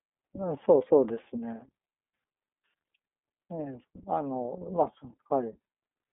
うんそうそうですね。ええあの、まあ、そうはい、